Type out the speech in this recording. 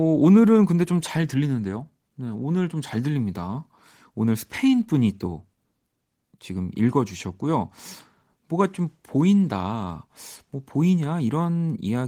오늘은 근데 좀 잘 들리는데요. 네, 오늘 좀 잘 들립니다. 오늘 스페인 분이 또 지금 읽어주셨고요. 뭐가 좀 보인다, 뭐 보이냐 이런 이야기를